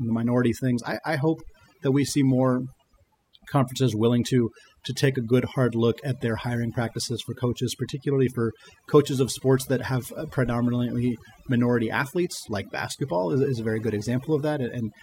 the minority things, I, I hope that we see more conferences willing to to take a good hard look at their hiring practices for coaches particularly for coaches of sports that have uh, predominantly minority athletes like basketball is, is a very good example of that and, and